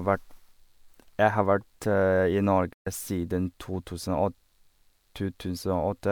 vært Jeg har vært i Norge siden to tusen og to tusen og åtte.